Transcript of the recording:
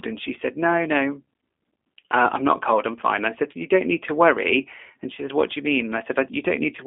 And she said, "No, no, uh, I'm not cold. I'm fine." And I said, "You don't need to worry." And she said, "What do you mean?" And I said, "You don't need to